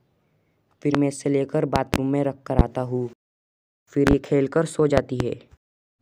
फिर मैं इससे लेकर बाथरूम में रख कर आता हूँ फिर ये खेल कर सो जाती है